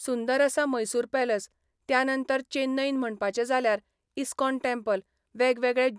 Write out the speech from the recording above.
सुंदर आसा मैसूर पॅलस त्या नंतर चेन्नईन म्हणपाचें जाल्यार इस्कॉन टॅम्पल वेगवेगळे